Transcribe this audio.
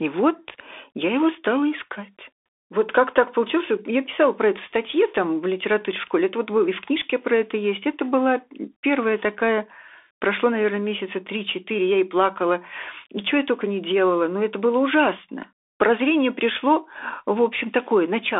И вот я его стала искать. Вот как так получилось? Я писала про это в статье там в литературе в школе. Это вот было и в книжке про это есть. Это была первая такая... Прошло, наверное, месяца 3-4, я и плакала. Ничего я только не делала. Но это было ужасно. Прозрение пришло, в общем, такое, начало